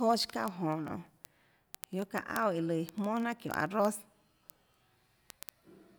joà siâ çauà jonhå nonê guiohà çaâ auà iã lùã jmónàçiónhå arroz iã